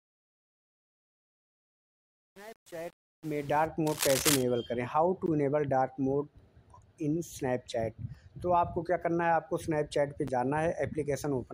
video को start करते हैं और जानते हैं कि स्नैपचैट में डार्क मोड कैसे इनेबल करें how to enable dark mode in Snapchat तो आपको क्या करना है आपको स्नैपचैट पे जाना है एप्लीकेशन ओपन